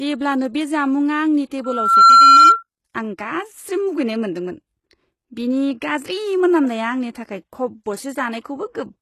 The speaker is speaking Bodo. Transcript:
जेब्लानो बे जामुंआ आंनि टेबोलाव सौफैदोंमोन, आं गाज्रि मुगैनाय मोन्दोंमोन। बेनि गाज्रि मोनामनाया आंनि थाखाय खब'से जानायखौबो गोब्राब